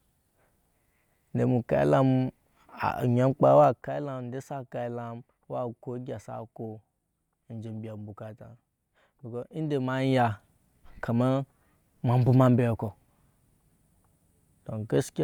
elam mu onyankpa wa ka dam enda sa kap elam wa ko egya sa ko enje embiya bukata ovɛ ende ema enya ema embwoma mbe kɔ a gaskiya